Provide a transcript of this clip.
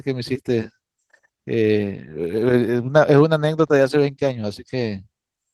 que me hiciste. Eh, eh, es una, es una anécdota de hace 20 años, así que